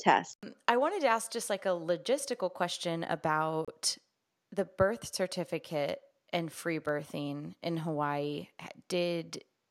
test. I wanted to ask just like a logistical question about the birth certificate and free birthing in Hawaii. Did